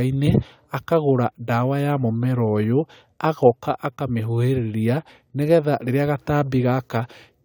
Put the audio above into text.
akagũra ndawa ya mũmera ũyũ agoka akamĩhuhĩrĩria nĩgetha rĩrĩa gatambi gaka